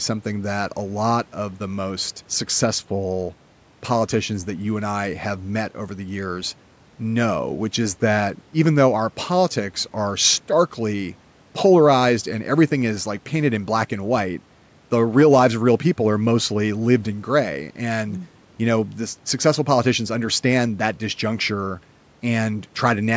something that a lot of the most successful politicians that you and I have met over the years know, which is that even though our politics are starkly polarized and everything is like painted in black and white, the real lives of real people are mostly lived in gray. And, mm. you know, the successful politicians understand that disjuncture and try to